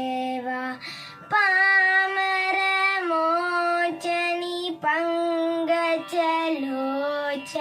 पामरमोचनि पङ्गच लोचनि